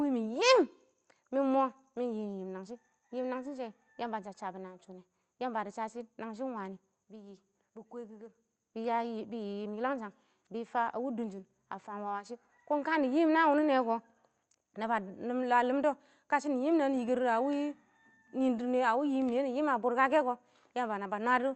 wɪ mɪ yɪm mɪ mɔ ma yɪm, yɪm nangshɪ, nangshɪn shɛ yamba dɪ sha nangshɪ ɪng wanɪ bɪ yɪ, bɪ kwɛkɪ kɛng, bɪ yɪ yim yɪangshang dɪ fa a wɪ dʊnshɪ a fa washɪ, kɔn kanɪ yim naan wɪndɛ nɛ wɛ kɔ naba lɪmdʊ kashɪ nɪ yɪm namɪ yikɛrdʊ a wɪ nɪɪn dɪrr nɪyɛ a wɪ yɪm nɪyɛ a bʊrka kɛ kɔ yamba naba nwadɔ